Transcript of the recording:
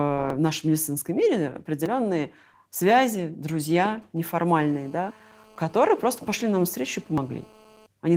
в нашем медицинском мире определенные связи, друзья неформальные, да, которые просто пошли нам встречу и помогли. Они